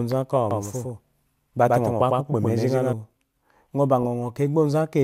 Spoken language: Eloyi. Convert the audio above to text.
ozubekɔ awufo bate ngo kpe kukpe meji nge lo ngo ba ngo ngokeyi gbe ozakɔ